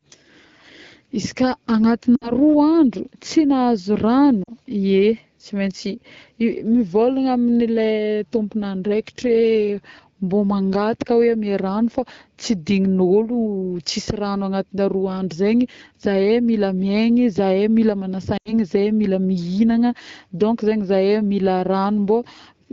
izy ka agnatina roa andro tsy nahazo ragno, ie tsy maintsy mivologna amin'ilay tômpon'andraikitry hoe mbô mangataka omeo rano fa, tsy dignin'olo tsisy rano agnatina roa andro zegny, zahay mila miaigny, zahay mila magnasa aigny zahay mila mihignana donc zagny zahay mila rano mbô